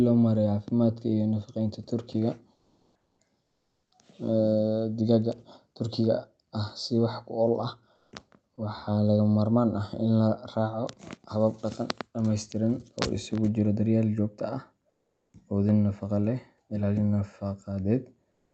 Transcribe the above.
loo maareeyo caafimaadka iyo nafaqeynta turkiga digaagga Turkiga ah si wax ku ool ah, waxaa lagama maarmaan ah in la raaco hab-dhaqan dhameystiran oo isugu jira daryeel joogto ah, quudin nafaqo leh, ilaalin nadaafadeed,